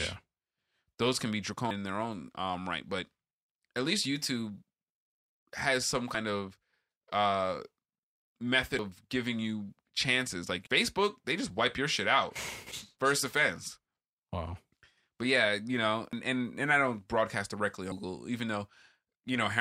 yeah. those can be draconian in their own um, right. But at least YouTube has some kind of uh method of giving you chances. Like Facebook, they just wipe your shit out. First offense. Wow. But yeah, you know, and and and I don't broadcast directly on Google, even though you know